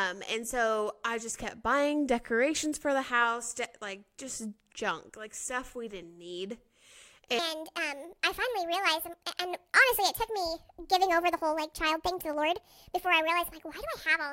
Um, and so I just kept buying decorations for the house, de- like just junk, like stuff we didn't need. And um, I finally realized, um, and honestly, it took me giving over the whole like child thing to the Lord before I realized like why do I have all